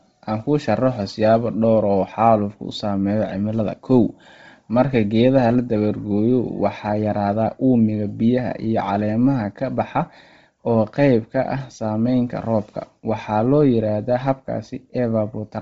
Aan ku sharxo dhowr siyaabood oo xaalufku uu u saameeyo cimilada: Kow – Marka geedaha la dabar gooyo, waxaa yaraada uumiga biyaha ee caleemaha ka baxa oo qeyb ka ah samayska roobka. Waxaa la yiraahdaa habkaas